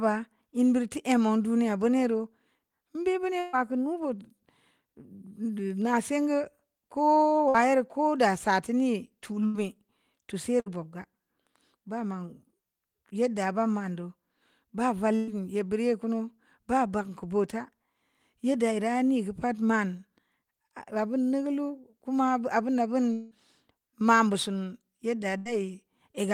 ba əm bur te əm mōo duniya buni reu bibi nii wa kunu bōot da na sengə kōo wa ye' reu kō da sa limi tulu mii tō siiri bob gə ba man yedda ba man dō ba valii yē bureu kunu ba banku bō ta yedda a rani gə pa'at man abun naguluō kō ma abun abun ma bu sun yedda da'ē a